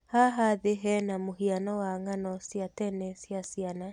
Haha thĩ he na mũhiano wa ng'ano cia tene cia ciana.